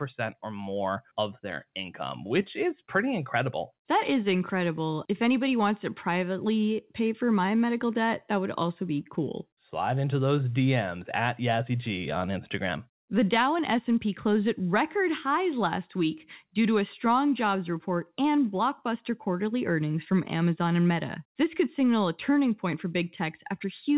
5% or more of their income, which is pretty incredible. That is incredible. If anybody wants to privately pay for my medical debt, that would also be cool. Slide into those those DMs at Yazzie G on Instagram. The Dow and S&P closed at record highs last week due to a strong jobs report and blockbuster quarterly earnings from Amazon and Meta. This could signal a turning point for big techs after huge